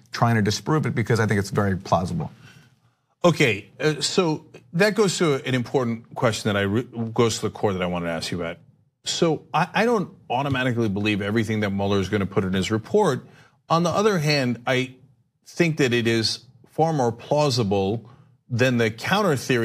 trying to disprove it because I think it's very plausible. Okay, uh, so that goes to an important question that I goes to the core that I wanted to ask you about. So I, I don't automatically believe everything that Mueller is going to put in his report. On the other hand, I think that it is far more plausible than the counter theory